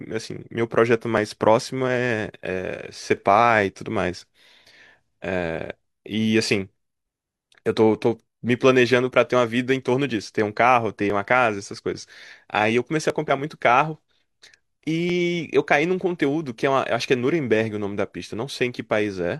assim, meu projeto mais próximo é, é ser pai e tudo mais. E, assim, eu tô, tô me planejando pra ter uma vida em torno disso, ter um carro, ter uma casa, essas coisas. Aí eu comecei a comprar muito carro, e eu caí num conteúdo que é uma, eu acho que é Nuremberg o nome da pista, eu não sei em que país é,